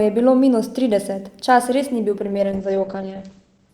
je bilo minus trideset, čas res ni bil primeren za jokanje.